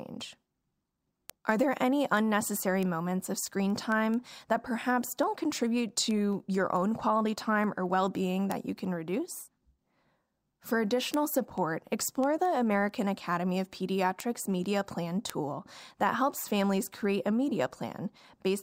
change. Are there any unnecessary moments of screen time that perhaps don't contribute to your own quality time or well being that you can reduce? For additional support, explore the American Academy of Pediatrics Media Plan tool that helps families create a media plan based